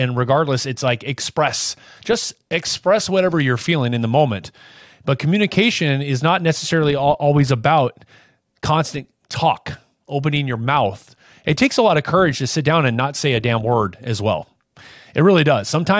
And regardless, it's like express, just express whatever you're feeling in the moment. But communication is not necessarily always about constant talk, opening your mouth. It takes a lot of courage to sit down and not say a damn word as well. It really does. Sometimes